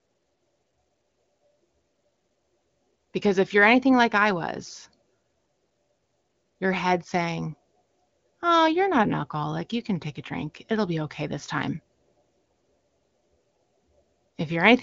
Because if you're anything like I was, your head saying, Oh, you're not an alcoholic. You can take a drink. It'll be okay this time. If you're anything